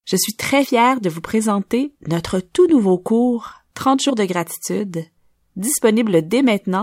Je suis très fière de vous présenter notre tout nouveau cours 30 jours de gratitude, disponible dès maintenant